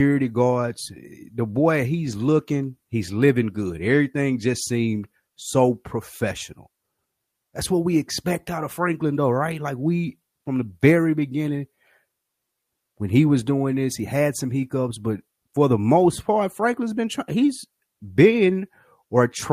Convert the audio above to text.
guards. The boy, he's looking, he's living good. Everything just seemed so professional. That's what we expect out of Franklin, though, right? Like we from the very beginning, when he was doing this, he had some hiccups, but for the most part, Franklin's been trying. He's been or